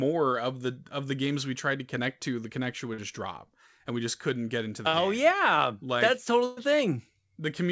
more of the of the games we tried to connect to, the connection would just drop, and we just couldn't get into the. Oh game. yeah, like, that's totally the, a thing. The